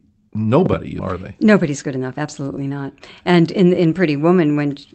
nobody is are they? Nobody's good enough, absolutely not. And in in Pretty Woman, when